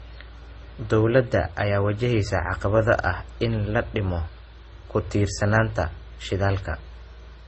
Dowladda ayaa wajaheysa caqabada ah in la dhimo ku tiirsanaanta shidaalka.